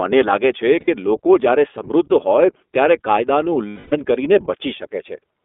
મને લાગે છે કે લોકો જ્યારે સમૃદ્ધ હોય ત્યારે કાયદાનું ઉલ્લંઘન કરીને બચી શકે છે.